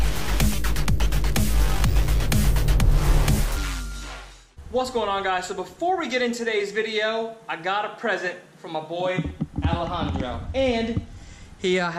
What's going on guys? So before we get in today's video, I got a present from my boy Alejandro. And he uh,